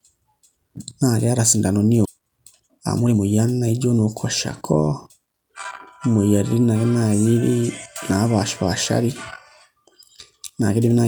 naa keeta osindano ore emoyian naa ijio noo kwashiokor imoyiaritin naai naapaashipaashari naa kidim naai